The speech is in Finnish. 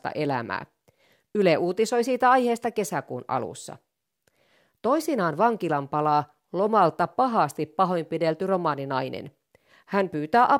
elämää. Yle uutisoi siitä aiheesta kesäkuun alussa. Toisinaan vankilan palaa lomalta pahasti pahoinpidelty romaaninainen. Hän pyytää